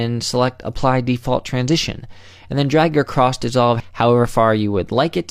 and select apply default transition and then drag your cross dissolve however far you would like it